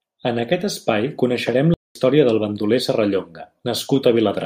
En aquest espai coneixerem història del bandoler Serrallonga, nascut a Viladrau.